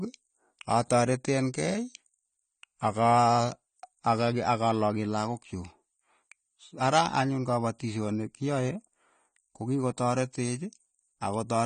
atareteen kei. aka- aka lagee lakok chuk, ara anyun kapatishoni kiyae, ko ki ko toreteech ako